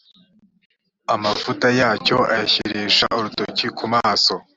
amavuta yacyo ayashyirisha urutoki ku maso